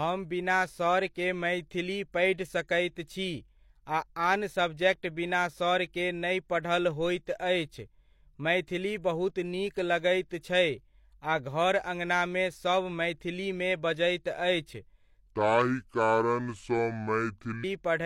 हम बिना सर के मैथिली पढ़ि सकैत छी आ आन सब्जेक्ट बिना सर के नहि पढ़ल होइत अछि, मैथिली बहुत नीक लगैत छै आ घर अङनामे सब मैथिलीमे बजैत अछि ताहि कारणसँ मैथिली